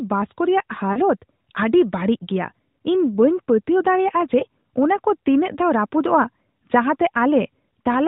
ᱵᱟᱥ ᱠᱚ ᱨᱮᱭᱟᱜ ᱦᱟᱞᱚᱛ ᱟᱹᱰᱤ ᱵᱟᱹᱲᱤᱡ ᱜᱮᱭᱟ ᱾ ᱤᱧ ᱵᱟᱹᱧ ᱯᱟᱹᱛᱭᱟᱹᱣ ᱫᱟᱲᱮᱭᱟᱜᱼᱟ ᱡᱮ, ᱚᱱᱟ ᱠᱚ ᱛᱤᱱᱟᱜ ᱫᱷᱟᱣ ᱨᱟᱹᱯᱩᱫᱚᱜᱼᱟ, ᱡᱟᱦᱟᱸᱛᱮ ᱟᱞᱮ ᱛᱟᱞᱟ